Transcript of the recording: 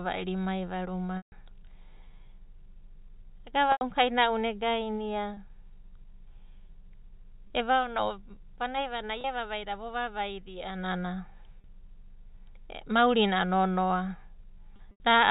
va'iro imaiva rumana. Agava'u na kaina'una egainia evaono'u vanai vanai ia vavaida vo vavaidia a'ana maurina nonoa,